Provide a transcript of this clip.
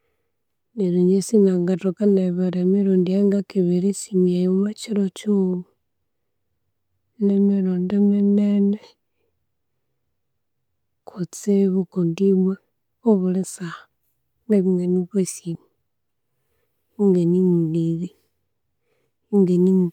neryu ingye sinangathoka neribara emirundi eyanga kebera esiimu yaghi omwa kiiro kighuma. Nimirundi minene kutsibu kundi bwa obuuli saha ngabya ingane okwa siimu ingane mulebya, inganemukania